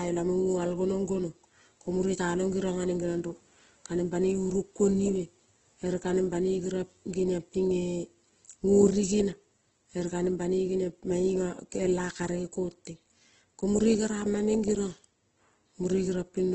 lamang ngi ngoial gonong gonong. Ko mure talong geriong aneng genangrong kaneng banoi unrung kuonive. Ere kaneng banoi gerap geniong pinge ngo rigina. Ere kaneng banoi mange ima kela karege kong teng, ko mure gerana meng gerionga. Mure gerianag ping